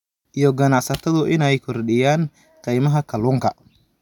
iyo ganacsatadu inay kordhiyaan qiimaha kalluunka.